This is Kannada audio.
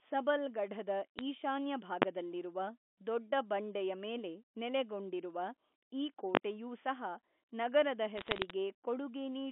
ಸಬಲ್‌ಗಢದ ಈಶಾನ್ಯ ಭಾಗದಲ್ಲಿರುವ ದೊಡ್ಡ ಬಂಡೆಯ ಮೇಲೆ ನೆಲೆಗೊಂಡಿರುವ ಈ ಕೋಟೆಯೂ ಸಹ ನಗರದ ಹೆಸರಿಗೆ ಕೊಡುಗೆ